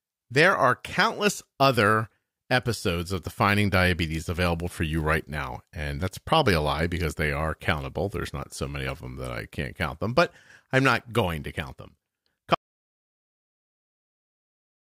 There are countless other episodes of Defining Diabetes available for you right now. And that's probably a lie because they are countable. There's not so many of them that I can't count them, but I'm not going to count them. A